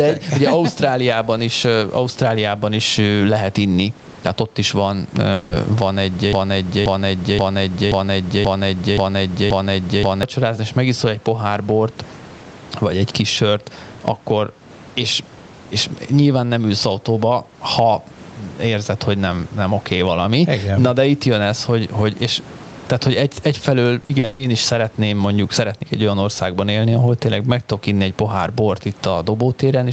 ugye Ausztráliában is, Ausztráliában is lehet inni tehát ott is van, van egy, vacsorázni, és megiszol egy pohár bort, vagy egy kis sört, akkor, és, és nyilván nem ülsz autóba, ha érzed, hogy nem, nem oké okay valami. Igen. Na de itt jön ez, hogy, hogy és tehát, hogy egy, egyfelől, igen, én is szeretném, mondjuk szeretnék egy olyan országban élni, ahol tényleg meg tudok inni egy pohár bort itt a dobótéren,